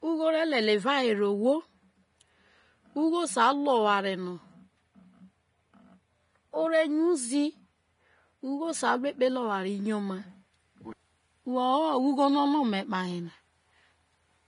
ugho re lelie eva were owho, ugho sai luo oware no are nya uzi, ugho sai ino ekpele eware iyo ma wo ho ugho no ono, me kpahe na